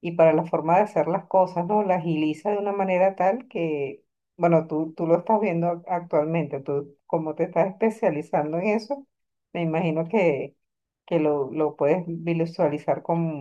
y para la forma de hacer las cosas, ¿no? La agiliza de una manera tal que, bueno, tú, tú lo estás viendo ac- actualmente, tú como te estás especializando en eso, me imagino que, que lo, lo puedes visualizar con,